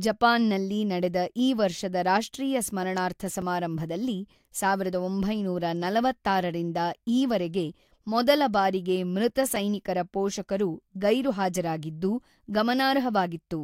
ಜಪಾನ್‌ನಲ್ಲಿ ನಡೆದ ಈ ವರ್ಷದ ರಾಷ್ಟ್ರೀಯ ಸ್ಮರಣಾರ್ಥ ಸಮಾರಂಭದಲ್ಲಿ ೧೯೪೬ ರಿಂದ ಈವರೆಗೆ ಮೊದಲ ಬಾರಿಗೆ ಮೃತ ಸೈನಿಕರ ಪೋಷಕರು ಗೈರು ಹಾಜರಾಗಿದ್ದು ಗಮನಾರ್ಹವಾಗಿತ್ತು.